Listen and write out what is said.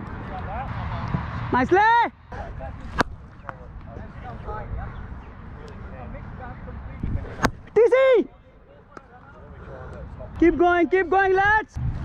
Nicely! DC. Keep going, keep going, lads!